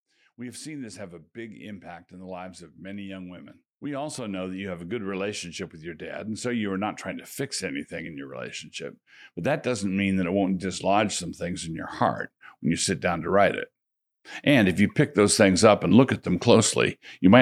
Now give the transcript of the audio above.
We have seen this have a big impact in the lives of many young women. We also know that you have a good relationship with your dad, and so you are not trying to fix anything in your relationship. But that doesn't mean that it won't dislodge some things in your heart when you sit down to write it. And if you pick those things up and look at them closely, you might